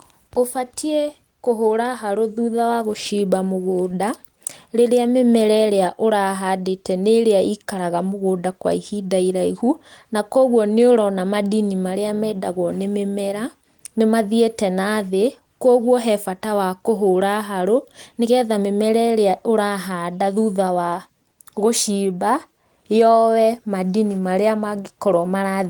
Ũbatie kũhũra harũ thutha wa gũcimba mũgũnda, rĩrĩa mĩmera ĩrĩa ũrahandĩte nĩ ĩrĩa ĩikaraga mũgũnda kwa ihinda iraihu, na kogwo nĩ ũrona madini marĩa mendagwo nĩ mĩmera, nĩ mathiĩte nathĩ, kogwo he bata wa kũhũra harũ, nĩgetha mĩmera ĩrĩa ũrahanda thutha wa gũcimba yoe madini marĩa mangĩkorwo